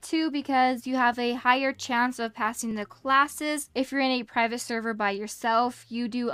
2 because you have a higher chance of passing the classes. If you're in a private server by yourself, you do